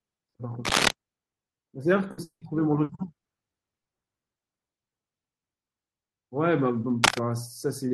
Par contre. C'est d'ailleurs comme ça trouvé mon logement. Ouais, bah, bon, enfin, ça, c'est des